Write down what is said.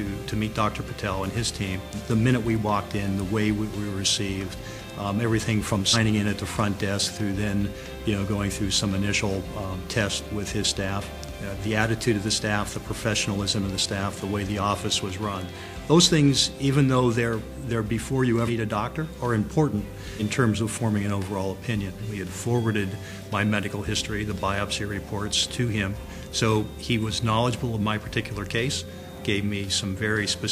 to, to meet Dr. Patel and his team. The minute we walked in, the way we were received, um, everything from signing in at the front desk through then, you know, going through some initial um, with his staff. Uh, the attitude of the staff, the professionalism of the staff, the way the office was run. Those things, even though they're, they're before you ever meet a doctor, are important in terms of forming an overall opinion. We had forwarded my medical history, the biopsy reports, to him, so he was knowledgeable of my particular case, gave me some very